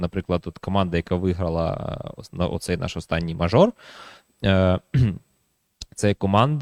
наприклад, от команда, яка виграла е, на оцей наш останній мажор, це команда,